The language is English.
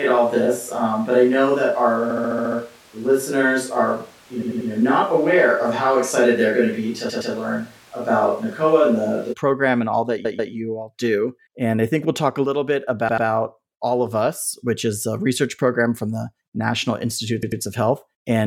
all of this, um, but I know that our listeners are, you know, not aware of how excited they're going to be to learn about NACOA and the the program and all that you all do. And I think we'll talk a little bit about all of us, which is a research program from the National Institutes of Health, and